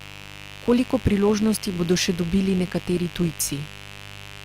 Koliko priložnosti bodo še dobili nekateri tujci?